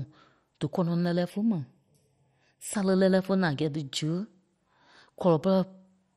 Dí kɔnɔŋ lɛlɛ fé mai, sale lɛlɛ fé naa a gɛɛ dí ziɣe, kɔlɔi pɛrɛ